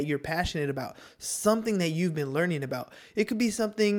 you're passionate about something that you've been learning about it could be something